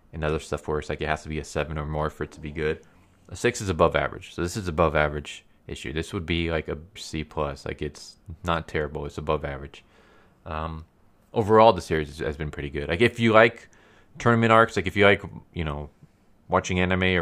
and other stuff where it's like it has to be a seven or more for it to be good. A six is above average, so this is above average issue. This would be like a C plus. Like it's not terrible. It's above average. Um, overall, the series has been pretty good. Like if you like tournament arcs, like if you like you know watching anime or